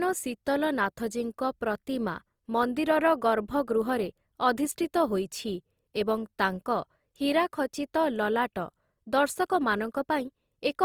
ଶୀତଲନାଥଜୀଙ୍କ ପ୍ରତିମା ମନ୍ଦିରର ଗର୍ଭଗୃହରେ ଅଧିଷ୍ଠିତ ହୋଇଛି, ଏବଂ ତାଙ୍କ ହୀରାଖଚିତ ଲଲାଟ ଦର୍ଶକମାନଙ୍କ ପାଇଁ ଏକ